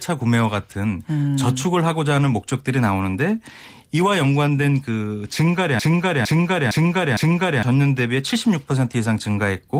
구매와 같은 음. 저축을 하고자 하는 목적들이 나오는데 이와 연관된 그 증가량이 전년 대비에 76% 이상 증가했고